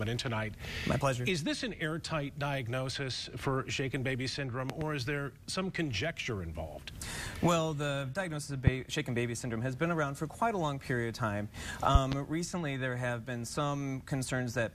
in tonight. My pleasure. Is this an airtight diagnosis for shaken baby syndrome, or is there some conjecture involved? Well, the diagnosis of ba shaken baby syndrome has been around for quite a long period of time. Um, recently, there have been some concerns that